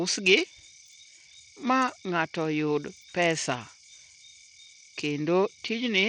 usgi ma ng'ato yud pesa. Kendo tijni,